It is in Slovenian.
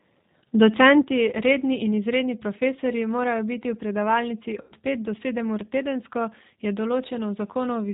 Docenti, redni in izredni profesorji morajo biti v predavalnici od pet do sedem ur tedensko, je določeno v zakonu o